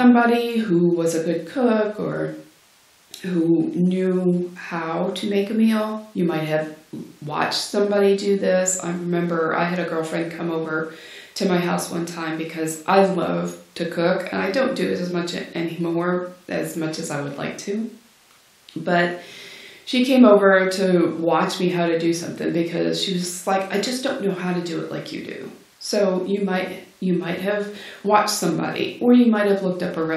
somebody who was a good cook or who knew how to make a meal. You might have watched somebody do this. I remember I had a girlfriend come over to my house one time because I love to cook and I don't do it as much anymore as much as I would like to. But she came over to watch me how to do something because she was like, I just don't know how to do it like you do. So you might you might have watched somebody or you might have looked up a